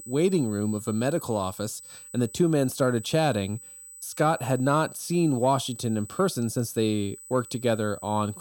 waiting room of a medical office, and the two men started chatting. Scott had not seen Washington in person since they worked together on